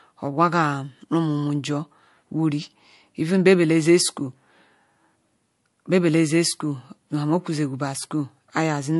ogwaga omem aju wiri ein bebale oze subela okrou zegwu zukalu